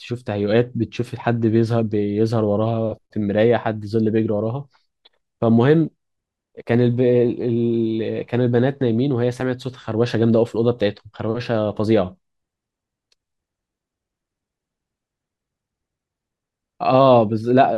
تشوف تهيؤات بتشوف حد بيظهر بيظهر وراها في المرايه حد ظل بيجري وراها فالمهم كان الب... ال... ال- كان البنات نايمين وهي سمعت صوت خروشه جامده قوي في الاوضه بتاعتهم خروشه فظيعه اه بز... لا